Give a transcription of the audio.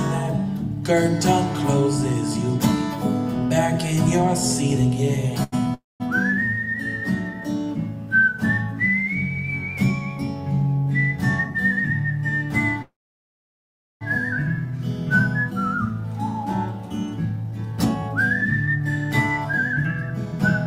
that curtain closes, you back in your seat again.